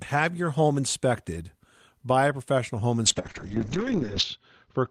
have your home inspected by a professional home inspector. You're doing this for a